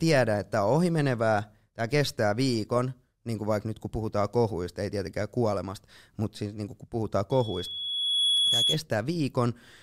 tiedän, että tää on ohimenevää, tää kestää viikon, niin kuin vaikka nyt kun puhutaan kohuista, ei tietenkään kuolemasta, mutta siis niin kuin kun puhutaan kohuista, tämä kestää viikon